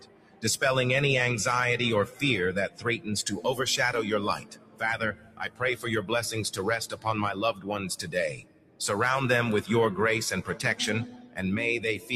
dispelling any anxiety or fear that threatens to overshadow your light. Father, I pray for your blessings to rest upon my loved ones today. Surround them with your grace and protection, and may they feel